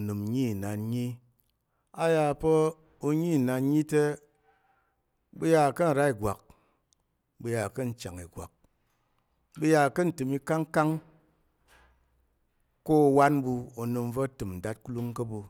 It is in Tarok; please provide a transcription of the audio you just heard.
unəm nyi inan nyi. Aya pa̱ nyi inan nyi te ɓu ya ka̱ nra ìgwak, ɓu yà ka̱ nchang ìgwak, ɓu yà ka̱ ntəm ikangkang ko owan ɓu onəm va̱ təm datkulung ka̱ ɓu,